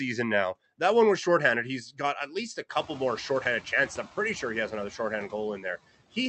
season now. That one was shorthanded. He's got at least a couple more shorthanded chances. I'm pretty sure he has another shorthanded goal in there. He